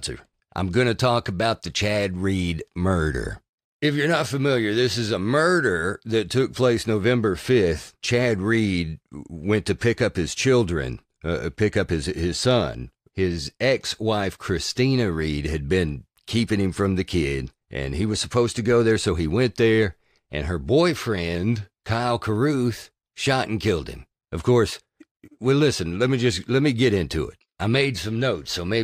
I'm going to talk about the Chad Read murder. If you're not familiar, this is a murder that took place November 5th. Chad Read went to pick up his children, uh, pick up his, his son. His ex wife, Christina Read, had been keeping him from the kid, and he was supposed to go there, so he went there. And her boyfriend, Kyle Carruth, shot and killed him. Of course, well, listen, let me just let me get into it. I made some notes, so maybe